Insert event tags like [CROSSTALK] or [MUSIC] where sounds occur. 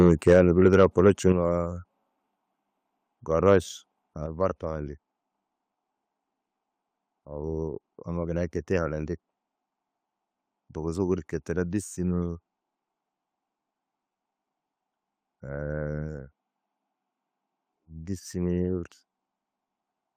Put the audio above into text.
kôi ai girdiraa kolo ciŋa « garaš Al barka ŋa » yindig. Agu ginna i kôi te hanayindig. Dugusu wuru kôi teraa dîssi ni [HESITATION] dîssi ni